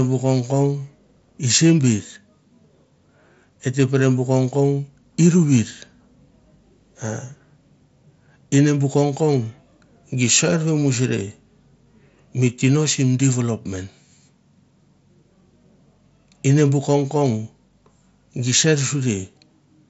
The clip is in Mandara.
bu kong kong i sember, et te pere bu kongkong i rivir. a ine bu kongkong gi ser vemusuri mi tino sim development. Ine bu kong kong gi ser suri